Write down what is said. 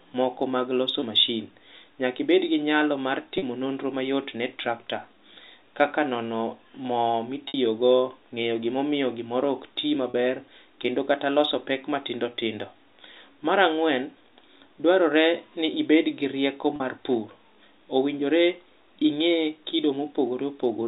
moko mag loso machine. Nyaka ibed gi nyalo mar timo nonro mayot ne tractor kaka nono moo mitiyogo, ng'iyo gimomiyo gimoro ok tii maber kendo kata loso pek matindotindo. Mar ang'wen, dwaro ni mondi ibed gi rieko mar pur, owinjore ing'ee kido mopogoreopogore